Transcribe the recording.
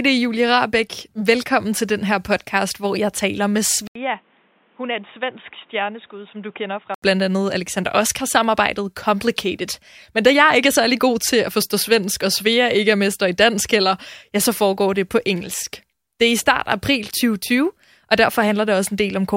det er Julie Rabeck. Velkommen til den her podcast, hvor jeg taler med Svea. Hun er et svensk stjerneskud, som du kender fra blandt andet Alexander Oscar-samarbejdet Complicated. Men da jeg ikke er særlig god til at forstå svensk, og Svea ikke er mester i dansk heller, ja, så foregår det på engelsk. Det er i start april 2020, og derfor handler det også en del om